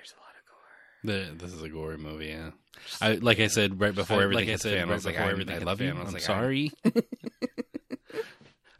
there's a lot of gore. The, this is a gory movie, yeah. I like I said right before everything hit the fan, I was like, I'm I love you. I'm sorry.